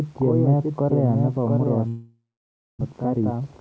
Koyachi tyemet Korea nebo murotakatam kariik chiik